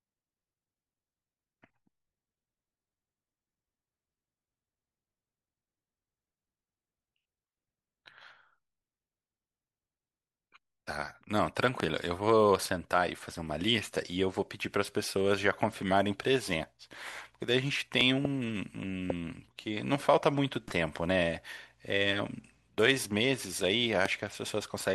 Tá, não, tranquilo. Eu vou sentar e fazer uma lista e eu vou pedir para as pessoas já confirmarem presença. Porque daí a gente tem um, um- que não falta muito tempo, né? É, um- dois meses aí, acho que as pessoas conseguem